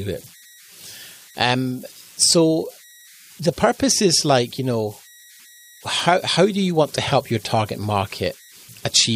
it. Um, so the purpose is like, you know, how, how do you want to help your target market achieve